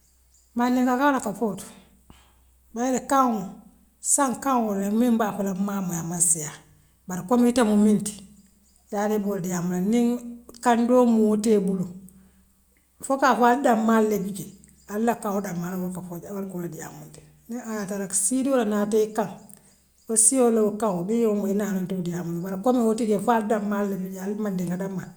Mandiŋka baa la ka foo wo to bare ila kaŋo saŋ kaŋoo lemu min mbaa fola m'maa moy aman siyaa bare ite muŋ minti nii aleyee mool diyaamuna niŋ kaŋ doo moo tee bulu fo kaa foye aldammaal lebijee al la kaŋoo damaal la moo ka foo jaŋ woola kulu diyaamoke niŋ ayaa tara sii doo le naata ikaŋ woo siiol le woo kaŋ niŋ yee woo moy inaa na atol diyaamule bare kommu woo tijee fo al damaal lebijaŋ al mandiŋka damaal.